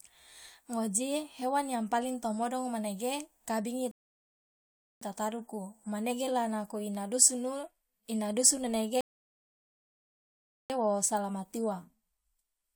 ngoji hewan yang paling to modongo manege kabingi yang itataduku manege la nako ina dusunu ina dusunu nege wo salamat uwa.